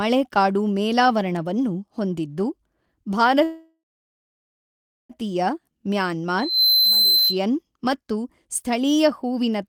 ಮಳೆಕಾಡು ಮೇಲಾವರಣವನ್ನು ಹೊಂದಿದ್ದು, ಭಾರತೀಯ, ಮ್ಯಾನ್ಮಾರ್, ಮಲೇಷಿಯನ್ ಮತ್ತು ಸ್ಥಳೀಯ ಹೂವಿನ